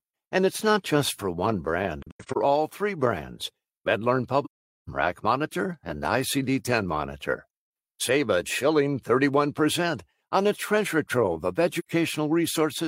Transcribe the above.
and it's not just for one brand, but for all three brands Medlearn Publishing, RACmonitor, and ICD 10 Monitor. Save a chilling 31% on a treasure trove of educational resources,